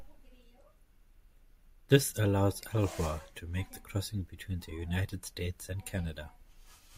This allows "Elwha" to make the crossing between the United States and Canada.